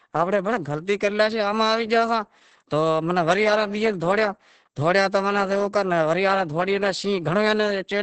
امڑے بھینڑاں تو گلتی کری لاشے، آمہاں آوی گیاساں تو وری آوے بیہاے دہوڑیا، دہوڑیا تو ماناں شینہں گھنڑو ئی ایئاں رے چھیڑے